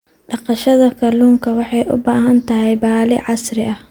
Dhaqashada kalluunka waxay u baahan tahay balli casri ah.